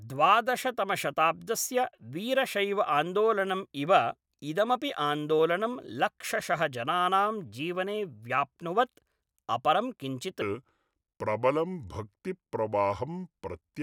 द्वादशतमशताब्दस्य वीरशैवआन्दोलनम् इव इदमपि आन्दोलनं लक्षशः जनानाम् जीवने व्याप्नुवत् अपरं किञ्चित् प्रबलं भक्तिप्रवाहं